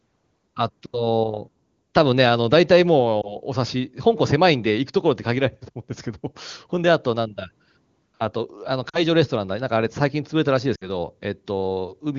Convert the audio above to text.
あと、多分ね、あの、大体もう、お察し、香港狭いんで、行くところって限られると思うんですけど、ほんで、あと、なんだ、あと、あの、海上レストランだ。なんかあれ、最近潰れたらしいでど、えっと、海